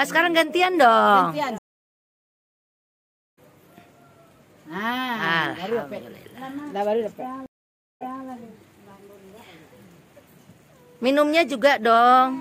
sekarang gantian dong. Ah, ah, alhamdulillah, baru dapat. Minumnya juga dong.